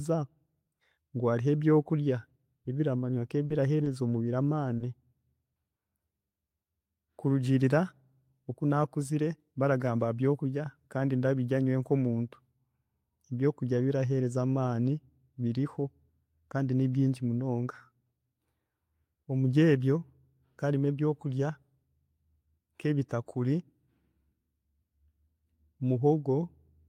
ngu hariho ebyokurya ebiri kuheereza omubiri amaani? Kurugiirira oku nakuzire baragamba habyokurya kandi ndabirya nyowe nk'omuntu, ebyokurya biraheereza amaani biriho kandi nibyingi munonga, omuri ebyo hakaba harimu ebyokurya nk'ebitakuri, muhogo,